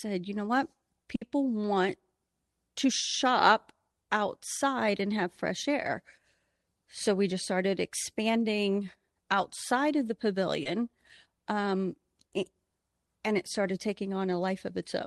said, you know what? People want to shop outside and have fresh air. So we just started expanding outside of the pavilion. Um, and it started taking on a life of its own.